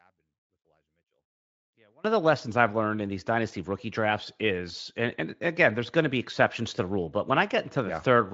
happened with Elijah Mitchell. Yeah, one of the lessons I've learned in these dynasty rookie drafts is, and, and again, there's going to be exceptions to the rule, but when I get into the yeah. third